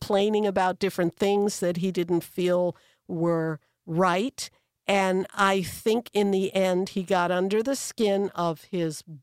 complaining about different things that he didn't feel were right. And I think in the end, he got under the skin of his